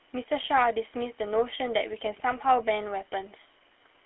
Mister Shah dismissed the notion that we can somehow ban weapons